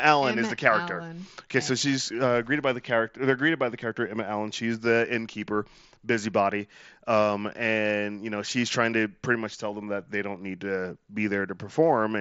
it's Allen Emma is the character. Allen. Okay, so she's uh, greeted by the character. They're greeted by the character Emma Allen. She's the innkeeper, busybody, um, and you know she's trying to pretty much tell them that they don't need to be there to perform,